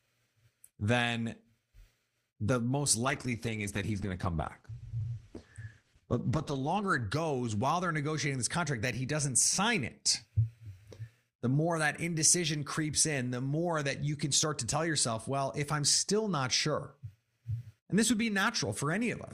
then the most likely thing is that he's going to come back. But but the longer it goes while they're negotiating this contract that he doesn't sign it, the more that indecision creeps in, the more that you can start to tell yourself, well, if I'm still not sure, and this would be natural for any of